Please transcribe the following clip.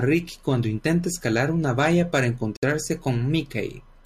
Ricky cuando intenta escalar una valla para encontrarse con Mickey.